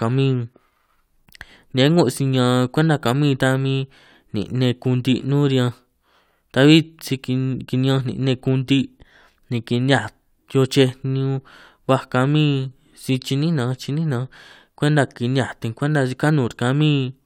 kamín, ni a'ngo si ñaan kwenta kamín ta huin nin' nne kunti' nnún riñanj, ta'bbí si kini'ñanj nin' nne kunti' ni kinihiaj chochej baj kamín, si chi'nín nanj chi'nín nanj kwenta kinihiajt kwenta si kanún' kamín,